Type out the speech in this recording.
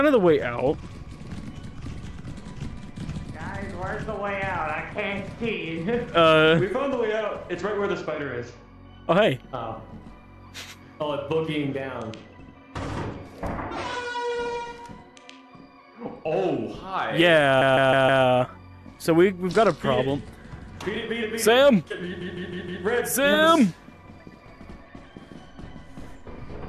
of the way out. Guys, where's the way out? I can't see. Uh, we found the way out. It's right where the spider is. Oh, hey. Oh. Um, it's it boogieing down. Oh, hi. Yeah. So we, we've got a problem. Beat it, beat it, beat it. Sam! Red, Sam!